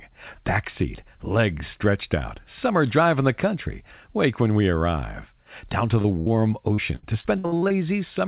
Back seat, legs stretched out, summer drive in the country, wake when we arrive. Down to the warm ocean to spend a lazy summer